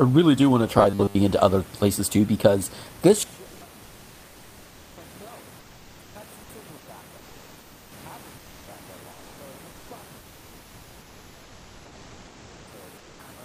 I really do want to try looking into other places too because this should not be happening. And it's like, no, you have some sort of a backup. You have a way to back up on it. So like, what the fuck? So you know, so I'm, just a